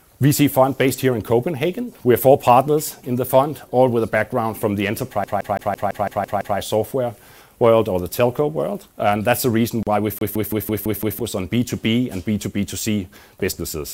VC fund based here in Copenhagen. we have four partners in the fund, all with a background from the enterprise software world or the telco world. And that's the reason why we focus on B2B and B2B2C businesses.